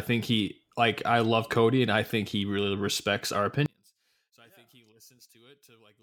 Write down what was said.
think he like I love Cody and I think he really respects our opinions. So I yeah. think he listens to it to like